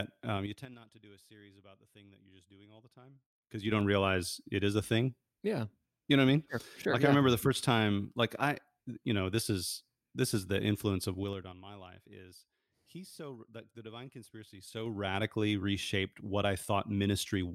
that um, you tend not to do a series about the thing that you're just doing all the time because you don't realize it is a thing. Yeah, you know what I mean. Sure, sure like yeah. I remember the first time, like I, you know, this is this is the influence of Willard on my life is he's so like the divine conspiracy so radically reshaped what I thought ministry